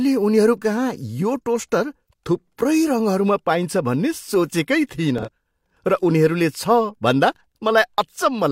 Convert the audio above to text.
उनीहरूकहाँ यो टोस्टर थुप्रै रङहरूमा पाइन्छ भन्ने सोचेकै थिइन र उनीहरूले छ भन्दा मलाई अचम्भ